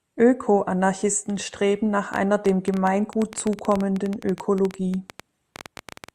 Öko-Anarchisten streben nach einer dem Gemeingut zukommenden Ökologie.